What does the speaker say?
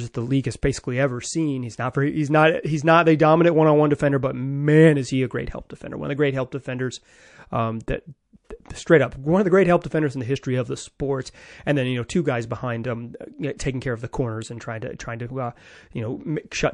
that the league has basically ever seen. He's not very he's not he's not a dominant one on one defender, but man is he a great help defender, one of the great help defenders um, that straight up one of the great help defenders in the history of the sport. And then you know two guys behind him you know, taking care of the corners and trying to trying to uh, you know shut